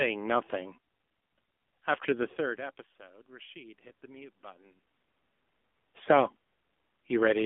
saying nothing. After the third episode, Rashid hit the mute button. So, you ready